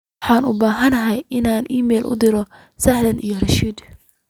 waxaan u baahanahay inaan iimayl u diro selina iyo rashid